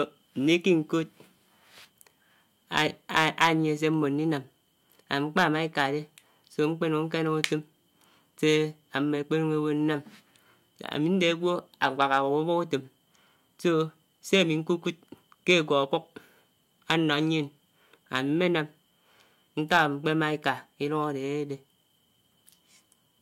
kinkód, ániè sè mbò ndinàm so ámi mkpámá ikáde so mkpè nuk nkènàm utòm sè ámo ékpènuk ébo yák nnám. Ámi ndè ágwó áwákáwák ubók utóm so sè ámi nkukud kè ágwó akuk ánnò nyièn ámmènàm, nták ámkpè màghà iká Idung ádè ádèdè.